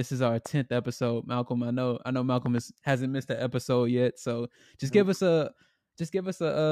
This is our tenth episode, Malcolm. I know I know Malcolm is, hasn't missed an episode yet, so just mm-hmm. give us a just give us a